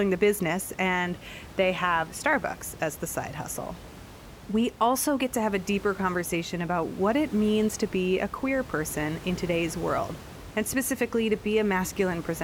the business and they have Starbucks as the side hustle. We also get to have a deeper conversation about what it means to be a queer person in today's world, and specifically to be a masculine